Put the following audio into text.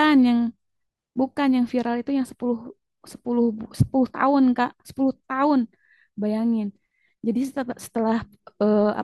yang Bukan yang viral itu yang 10 10 10 tahun, Kak. sepuluh tahun. Bayangin. Jadi setelah, setelah, eh,